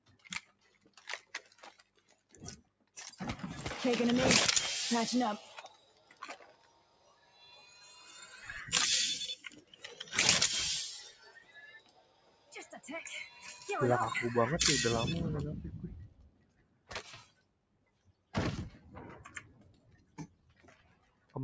Taking a move. Matching up. Gila kaku banget sih udah lama gak dapet gue